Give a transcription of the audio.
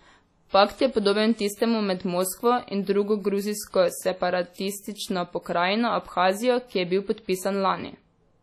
Pakt je podoben tistemu med Moskvo in drugo gruzijsko separatistično pokrajino Abhazijo, ki je bil podpisan lani.